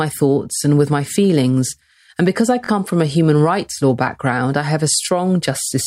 my thoughts and with my feelings. And because I come from a human rights law background, I have a strong justice